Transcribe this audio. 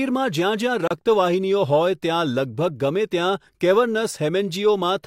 શરીરમાં જ્યાં જ્યાં રક્તવાહિનીઓ હોય ત્યાં લગભગ ગમે ત્યાં કેવર્નસ હેમેન્જીઓમા